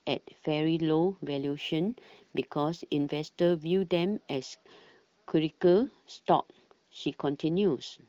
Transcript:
at fairly low valuations because investors view them as cyclical stocks she continues